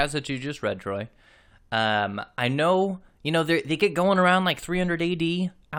passage you just read, Troy. Um, I know. You know they get going around like 300 AD